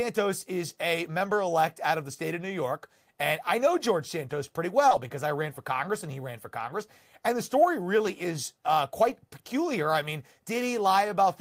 Santos is a member elect out of the state of New York. And I know George Santos pretty well because I ran for Congress and he ran for Congress. And the story really is uh, quite peculiar. I mean, did he lie about